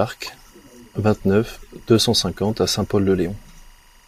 vingt-neuf, deux cent cinquante à Saint-Pol-de-Léon